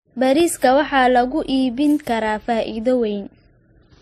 Bariiska waxaa lagu iibin karaa faa'iido weyn.